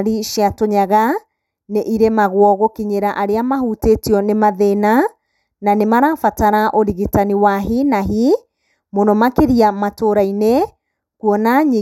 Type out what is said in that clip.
cia tũnyaga nĩ iremagwo gũkinyĩra arĩa mahutio nĩ mathĩna, na nĩ marabatara ũrigitani wa hi na hi, mũno makĩria matũũra-inĩ, kwona nyingĩ